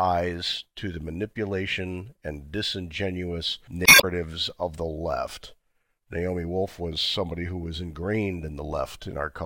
eyes to the manipulation and disingenuous narratives of the left. Naomi Wolf was somebody who was ingrained in the left in our